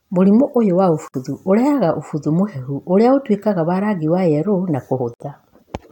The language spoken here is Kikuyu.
mũrĩmũ ũyũ wa ũbuthu ũrehaga ũbuthu mũhehu ũrĩa ũtuĩkaga wa rangi wa yeloo na kũhũtha